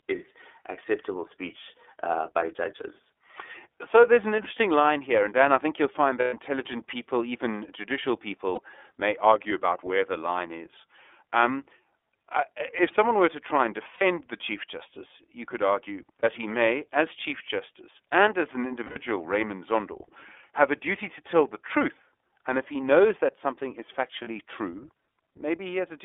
is acceptable speech uh, by judges. So there's an interesting line here, and Dan, I think you'll find intelligent people, even judicial people, may argue about where the line is. Um, uh, if someone were to try and defend the Chief Justice, you could argue that he may, as Chief Justice and as an individual, Raymond Zondo, have a duty to tell the truth. And if he knows that something is factually true, maybe he has a